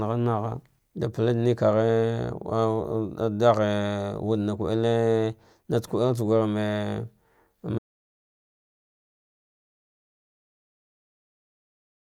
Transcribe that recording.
nagha, dapal danivagha ah daghe wude na kael natsa ka'el me me